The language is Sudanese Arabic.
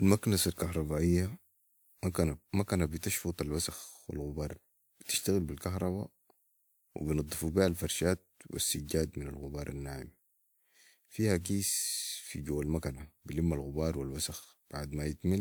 المكنسه الكهربائيه مكنه مكنه بتشفط الوسخ والغبار بتشتغل بي الكهرباء وبنطفوبيها الفرشات والسجاد من الغبار الناعم فيها كيس في جوه المكنه بلم الغبار والوسخ بعد يتملي